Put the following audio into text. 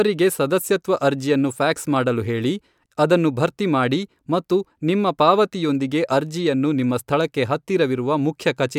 ಅವರಿಗೆ ಸದಸ್ಯತ್ವ ಅರ್ಜಿಯನ್ನು ಫ್ಯಾಕ್ಸ್ ಮಾಡಲು ಹೇಳಿ, ಅದನ್ನು ಭರ್ತಿ ಮಾಡಿ ಮತ್ತು ನಿಮ್ಮ ಪಾವತಿಯೊಂದಿಗೆ ಅರ್ಜಿಯನ್ನು ನಿಮ್ಮ ಸ್ಥಳಕ್ಕೆ ಹತ್ತಿರವಿರುವ ಮುಖ್ಯ